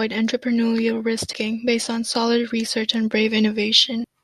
entrepreneurial risk taking, based on solid research and brave innovation.